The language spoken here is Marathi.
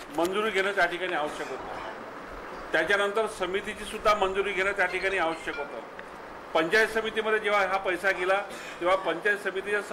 मंजुरी घेणं त्या ठिकाणी आवश्यक होतं त्याच्यानंतर समितीची सुद्धा मंजुरी घेणं त्या ठिकाणी आवश्यक होतं पंचायत समितीमध्ये जेव्हा हा पैसा गेला तेव्हा पंचायत समितीच्या